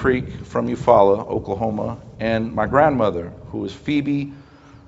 Creek from Eufaula, Oklahoma, and my grandmother, who was Phoebe